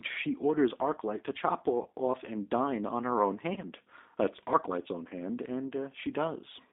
she orders Arclight to chop off and dine on her own hand. That's Arclight's own hand, and uh, she does.